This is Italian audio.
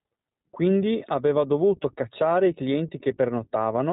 Quindi aveva dovuto cacciare i clienti che pernottavano